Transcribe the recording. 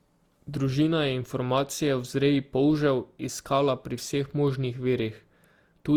Družina je informacije o vzreji polžev iskala pri vseh možnih virih,